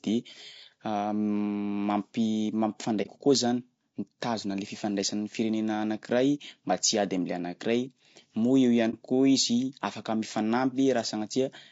de mampi- mampifandray kokoa zany, mitazona an'le fifandraisan'ny firenena anankiray mba tsy hiady am'le anankiray, moa eo ihany koa izy afaka mifanampy raha sagnatsia